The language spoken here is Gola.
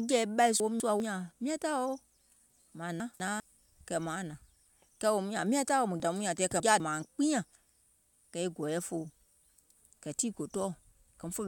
jɛ̀ì ɓȧi sùȧ woum nyȧȧŋ, miataòo, mȧȧŋ nȧaŋ, kɛ̀ mȧaŋ hnȧŋ, kɛɛ woum nyȧȧŋ mùŋ jaa dȧwium nyȧŋ tɛɛ kɛ̀ mȧuŋ kpiinyȧŋ, kɛ̀ e gɔ̀ɔ̀yɛ fòo, kɛ̀ tii gò tɔɔ̀, kɛ̀ muŋ fè